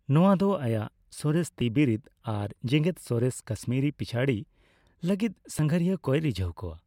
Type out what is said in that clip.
ᱱᱚᱣᱟ ᱫᱚ ᱟᱭᱟᱜ ᱥᱚᱨᱮᱥ ᱛᱤᱵᱤᱨᱤᱫ ᱟᱨ ᱡᱮᱜᱮᱫᱼᱥᱚᱨᱮᱥ ᱠᱟᱥᱢᱤᱨᱤ ᱯᱤᱪᱷᱟᱹᱲᱤ ᱞᱟᱹᱜᱤᱫ ᱥᱟᱸᱜᱷᱟᱨᱤᱭᱟ ᱠᱚᱭ ᱨᱤᱡᱷᱟᱹᱣ ᱠᱚᱣᱟ ᱾